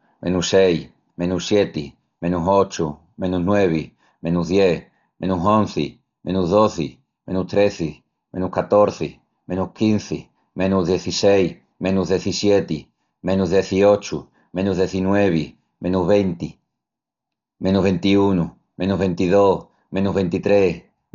menus seis, menus sieti, menus ochu, menus nuevi, menus dies, menus onzi, menus dozi, menus trezi, menus catorzi, menus quinzi, menus dezisseis, menus dezissieti, menus deziochu, menus dezinuevi, menus venti, menus ventiunu, menus ventidós, menus ventitrés,